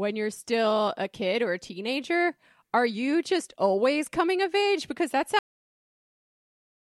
when you're still a kid or a teenager, are you just always coming of age? Because that sounds